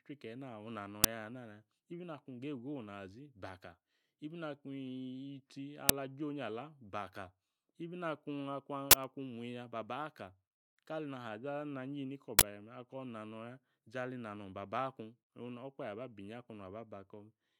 ichwi ke nawi inang yana ya. Even akung Igewu gawu nazi. baka even akung yitsi ala jionyi baka even akung imuyà baka aka ni ka eni na zahazaha neni ayi miko̱bahe me̱ izi ali inanonya zi ala inanong baba kung onu no akpahe aba bina akung nuna aba abako me̱.